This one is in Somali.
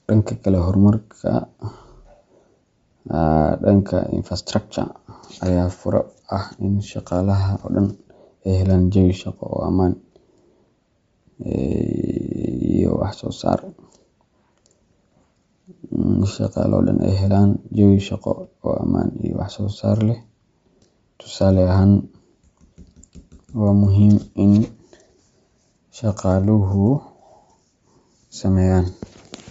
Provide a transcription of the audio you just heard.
Dhanka kale, horumarka dhanka infrastructure ayaa fure u ah in shaqaalaha oo dhan ay helaan jawi shaqo oo ammaan iyo wax soo saar leh. Tusaale ahaan, waxaa muhiim ah in shaqaluhu sameyaan.